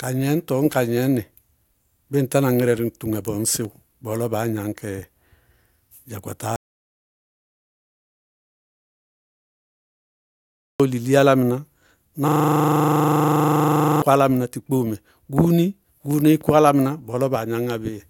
ka gnɩñtɔ, ñ ka gnɩñ nɩ bɩɩ ŋ tána ŋɩrɛ tʋtʋŋɛ bɔɔ ŋñ sɩwʋ. Bɔɔ lɔ baá gnañ kɛɛ dzɛ. Dzakpataá lili álámɩná. kʋ álámɩná tikpóomɛ, gúúni gúúni kú álámɩná, bɔɔ lɔɔ baa gañŋá bɩɩ dzɛ.